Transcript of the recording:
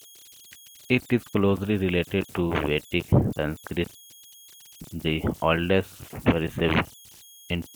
It is closely related to Vedic Sanskrit, the oldest preserved